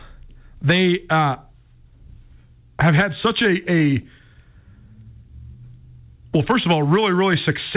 they uh, have had such a, a, well, first of all, really, really